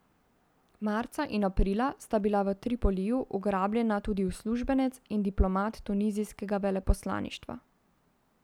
Marca in aprila sta bila v Tripoliju ugrabljena tudi uslužbenec in diplomat tunizijskega veleposlaništva.